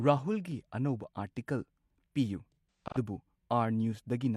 ꯔꯥꯍꯨꯜꯒꯤ ꯑꯅꯧꯕ ꯑꯥꯔꯇꯤꯀꯜ ꯄꯤꯌꯨ ꯑꯗꯨꯕꯨ ꯑꯥꯔ ꯅ꯭ꯌꯨꯁꯗꯒꯤ